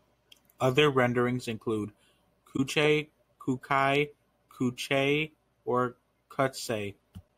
Other renderings include "cuchay", "kucai", "kuchay", or "kutsay".